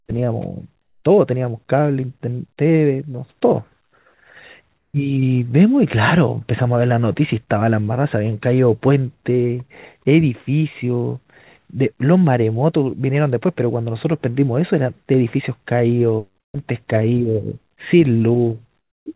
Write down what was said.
teníamos todo, teníamos cable, internet, TV, no, sé, todo. Y vemos, y claro, empezamos a ver las noticias, estaba la embarrada, se habían caído puentes, edificios, de, los maremotos vinieron después, pero cuando nosotros prendimos eso eran de edificios caídos, puentes caídos, sin luz.